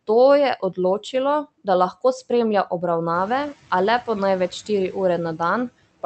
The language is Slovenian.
To je odločilo, da lahko spremlja obravnave, a le po največ štiri ure na dan,